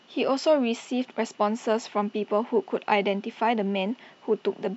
he also received responses from people who could identify the man who took the